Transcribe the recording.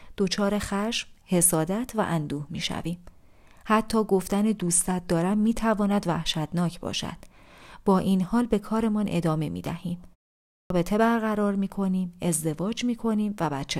دچار خشم، حسادت و اندوه می شویم. حتی گفتن دوستت دارم می تواند وحشتناک باشد. با این حال به کارمان ادامه می دهیم. رابطه برقرار می کنیم، ازدواج می کنیم و بچه